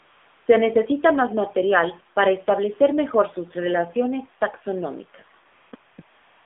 Se necesita más material para establecer mejor sus relaciones taxonómicas.